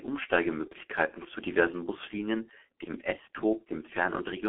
Umsteigemöglichkeiten zu diversen Buslinien, dem S-tog, dem Fern- und dem